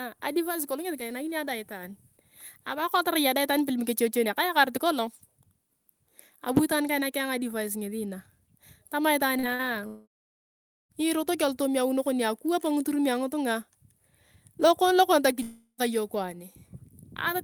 advice kolong ngesi kainakini ayong itaan. Anibu karai atarai ayong itaan nipelem kechochoon kayakarit kolong. Abu itaan kainak ayong advice ngesi naa. Tamaa itaania nyirotok alotooma awi nakon, kiwap ngiturum angitunga lokon lo kon tani ka iyong kwani, ata